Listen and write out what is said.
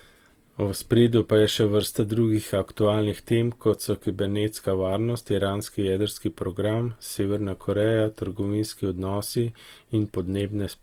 V ospredju pa je še vrsta drugih aktualnih tem, kot so kibernetska varnost, iranski jedrski program, Severna Koreja, trgovinski odnosi in podnebne